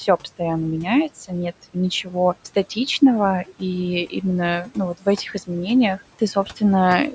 все постоянно меняется, нет ничего статичного, и именно ну, вот в этих изменениях ты, собственно,